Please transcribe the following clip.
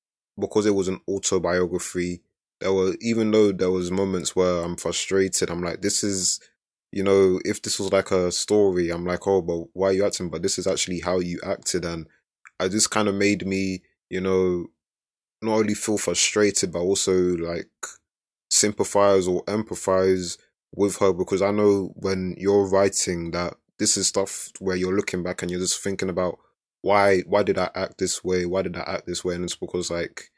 because it was an autobiography, there were even though there was moments where I'm frustrated, I'm like, this is you know, if this was like a story, I'm like, oh, but why are you acting? But this is actually how you acted and I just kind of made me, you know, not only feel frustrated but also like sympathize or empathize with her because I know when you're writing that this is stuff where you're looking back and you're just thinking about why why did I act this way? Why did I act this way? And it's because like,